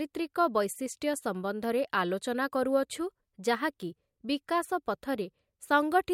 ଚାରିତ୍ରିକ ବୈଶିଷ୍ଟ୍ୟ ସମ୍ବନ୍ଧରେ ଆଲୋଚନା କରୁଅଛୁ ଯାହାକି ବିକାଶ ପଥରେ ସଂଗଠିତ